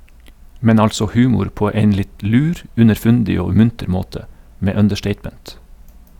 Men altså humor på ein litt lur, underfundig og munter måte, med understatement.